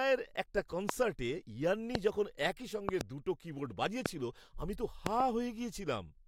একটা কনসার্টে ইয়ান্নি যখন একই সঙ্গে দুটো কীবোর্ড বাজিয়েছিল, আমি তো হাঁ হয়ে গিয়েছিলাম!